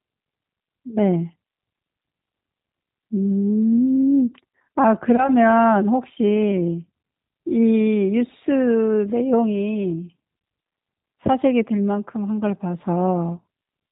네. 음, 아, 그러면 혹시 이 뉴스 내용이 사색이 될 만큼 한 걸 봐서